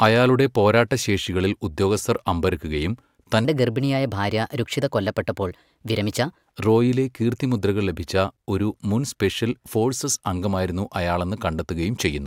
അയാളുടെ പോരാട്ടശേഷികളിൽ ഉദ്യോഗസ്ഥർ അമ്പരക്കുകയും, തൻ്റെ ഗർഭിണിയായ ഭാര്യ രുക്ഷിദ കൊല്ലപ്പെട്ടപ്പോൾ വിരമിച്ച, റോയിലെ കീർത്തിമുദ്രകൾ ലഭിച്ച ഒരു മുൻ സ്പെഷ്യൽ ഫോഴ്സസ് അംഗമായിരുന്നു അയാളെന്ന് കണ്ടെത്തുകയും ചെയ്യുന്നു.